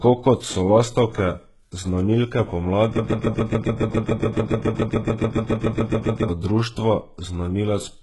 kot so lastovke znanilke pomladi, društva, znanilec